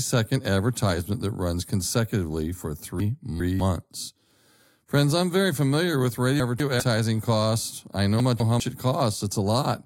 second advertisement that runs consecutively for three months. Friends, I'm very familiar with radio advertising costs. I know how much it costs, it's a lot.